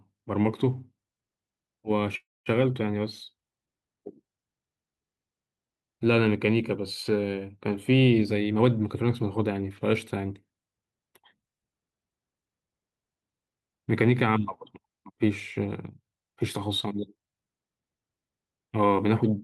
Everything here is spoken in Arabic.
برمجته وشغلته يعني بس لا أنا ميكانيكا بس آه، كان في زي مواد ميكاترونكس بناخدها يعني فقشطة يعني ميكانيكا عامة مم. مفيش آه، مفيش تخصص عندنا اه بناخد